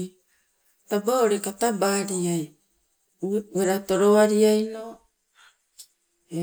taba ule katabaliai wela tolowaliaino